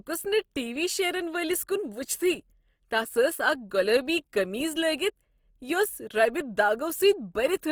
ہیوٚکس نہٕ TV شیرن وٲلس کن وٕچھتھٕے۔ تس ٲس اکھ گُلٲبۍ قمیض لٲگتھ یۄس ربہ داغو سۭتۍ بٔرتھ